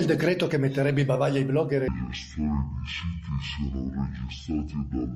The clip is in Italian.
il decreto, che metterebbe i bavagli ai blogger e gestori di siti siano registrati dallo